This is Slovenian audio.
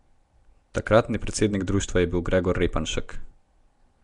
Takratni predsednik društva je bil Gregor Repanšek.